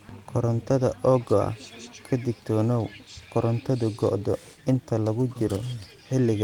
Korontada oo go'a ka digtoonow korontadu go'do inta lagu jiro xilliga